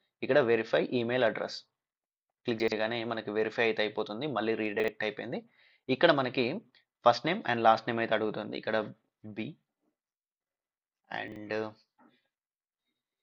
ఇక్కడ verify email address click చేయగానే మనకి వెరిఫై అయితే అయిపోతుంది మళ్ళీ రీడైరెక్ట్ అయిపోయింది ఇక్కడ మనకి first name and last name అయితే అడుగుతుంది ఇక్కడ బి అండ్